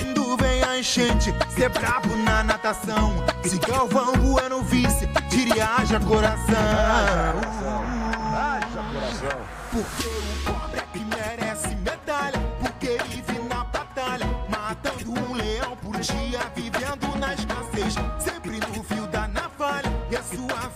quando vem a enchente, é brabo na natação. Se Galvão voando vice, diria haja coração. Porque o pobre é que merece medalha. Porque vive na batalha, matando um leão por dia, vivendo na escassez, sempre no fio da navalha. E a sua